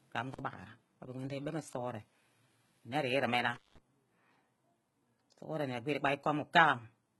gam kuubaghara mme oven ndi gbem onh sughuren. nne je ereme nna, sughuren egbi urebe ukum ukah,